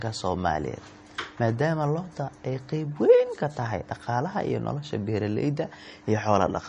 Soomaaliyeed, maadaama lo’da ay qayb weyn ka tahay dhaqaalaha iyo nolosha beeraleyda iyo xoola-dhaqatada.